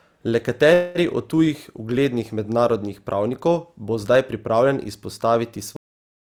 Le kateri od tujih uglednih mednarodnih pravnikov bo zdaj pripravljen izpostaviti ugled?